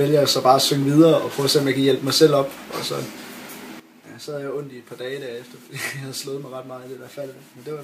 vælger jeg så bare at synge videre og prøve at se, om jeg kan hjælpe mig selv op. Og så Ja, så havde jeg ondt i et par dage derefter, fordi jeg havde slået mig ret meget i det der fald. Men det var i